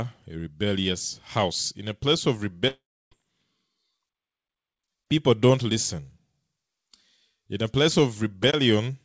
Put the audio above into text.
a rebellious house. In a place of rebellion, people don't listen. In a place of rebellion,